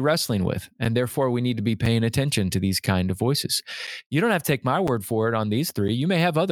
wrestling with and therefore we need to be paying attention to these kind of voices you don't have to take my word for it on these three you may have